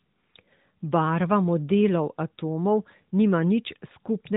Barva modelov atomov nima nič skupnega